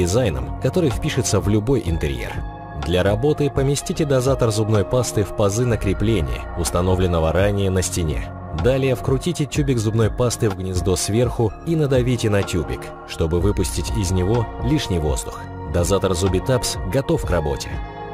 дизайном, который впишется в любой интерьер. Для работы поместите дозатор зубной пасты в пазы на крепление, установленного ранее на стене. Далее вкрутите тюбик зубной пасты в гнездо сверху и надавите на тюбик, чтобы выпустить из него лишний воздух. Дозатор Зубитапс готов к работе.